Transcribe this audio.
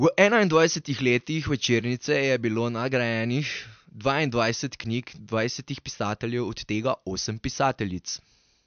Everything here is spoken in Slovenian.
V enaindvajsetih letih večernice je bilo nagrajenih dvaindvajset knjig dvajsetih pisateljev, od tega osmih pisateljic.